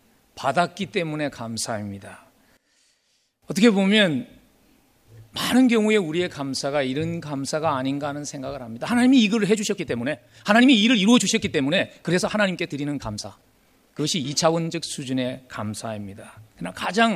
받았기 때문에 감사입니다. 어떻게 보면 많은 경우에 우리의 감사가 이런 감사가 아닌가 하는 생각을 합니다. 하나님이 이걸 해주셨기 때문에, 하나님이 이 일을 이루어 주셨기 때문에, 그래서 하나님께 드리는 감사. 그것이 2차원적 수준의 감사입니다. 그러나 가장